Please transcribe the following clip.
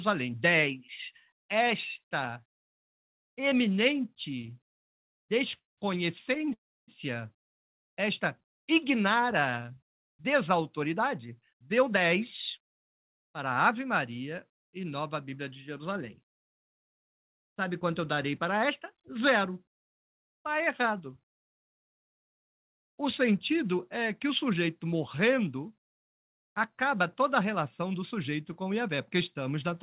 Jerusalém. 10. Esta eminente desconhecência esta ignara desautoridade, deu 10 para a Ave Maria e Nova Bíblia de Jerusalém. Sabe quanto eu darei para esta? Zero. Está errado. O sentido é que o sujeito morrendo acaba toda a relação do sujeito com o Iavé, porque estamos na